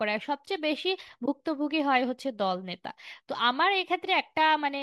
করে আর সবচেয়ে বেশি ভুক্তভোগী হয় হচ্ছে দল নেতা তো আমার এক্ষেত্রে একটা মানে